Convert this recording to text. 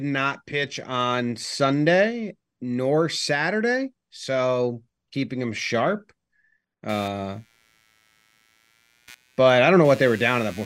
not pitch on Sunday nor Saturday, so keeping him sharp. Uh, but I don't know what they were down at that